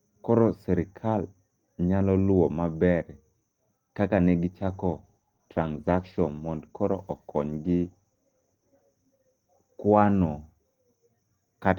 koro sirkal nyalo luwo maber kaka ne gichako transactions mondo koro okony gi kwano kata